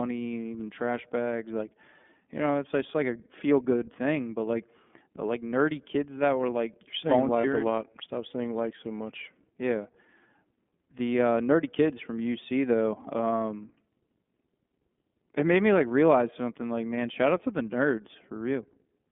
money, and even trash bags. Like, you know, it's just like a feel good thing. But like the like nerdy kids that were like You're saying like a lot. Stop saying like so much. Yeah. The uh, nerdy kids from UC though, um, it made me like realize something. Like, man, shout out to the nerds for real.